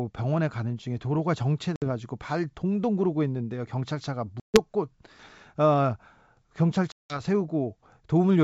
병원에 가는 중에 도로가 정체돼 가지고 발 동동 구르고 있는데요. 경찰차가 무조건 어, 경찰차 세우고 도움을